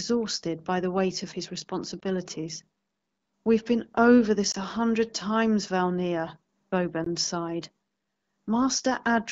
exhausted by the weight of his responsibilities. We've been over this a hundred times, Valnir, Voban sighed. Master